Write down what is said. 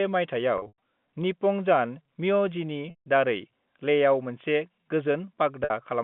मायथाइआव निप्पंजान म्यहजीनि दारै लेहआव मोनसे गोजोन पगडा(?)